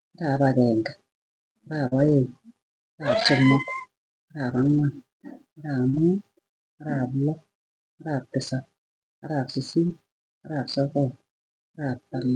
Arap agenge, arap eang. arap somok, arap angwan, arap muut, arap loo, arap tisap, arap sisit, arap sogol, arap taman,